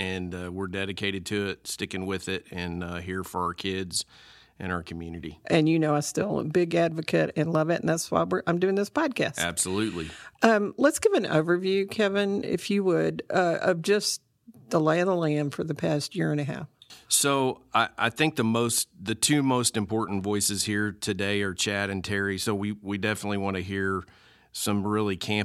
and uh, we're dedicated to it, sticking with it, and uh, here for our kids in our community. And you know, I still a big advocate and love it, and that's why I'm doing this podcast. Absolutely. Um, let's give an overview, Kevin, if you would, uh, of just the lay of the land for the past year and a half. So I, I, think the most the two most important voices here today are Chad and Terry. So we, we definitely want to hear some really campus